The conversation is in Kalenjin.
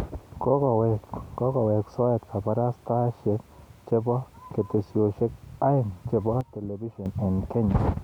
Kokoweek soet kabarastaeshek chebo ketesyosyek aeng chebo telebision eng Kenya